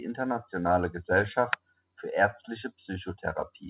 Internationale Gesellschaft für ärztliche Psychotherapie.